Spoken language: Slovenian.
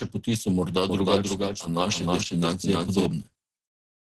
poti so morda drugačne, a naše destinacije podobne.